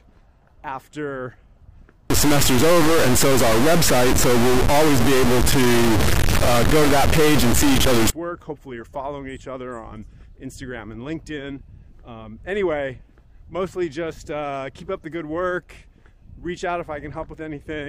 after the semester's over and so is our website. So we'll always be able to uh, go to that page and see each other's work. Hopefully you're following each other on Instagram and LinkedIn. Um, anyway, mostly just uh, keep up the good work, reach out if I can help with anything.